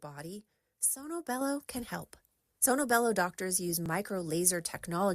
body, Sono Bello can help. Sono Bello doctors use micro laser technology